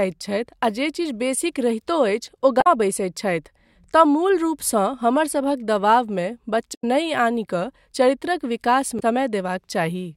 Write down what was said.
जाइत छथि आ जे चीज बेसिक रहितो अछि ओ बैसैत छथि तँ मूल रूपसँ हमरसभक दबावमे बच्चाकेँ नहि आनि कऽ चरित्रक विकासमे समय देबाक चाही।